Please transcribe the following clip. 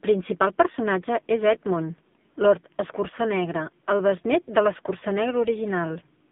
principal personatge és Edmund, Lord Escurçó Negre, el besnét de l'Escurçó Negre original.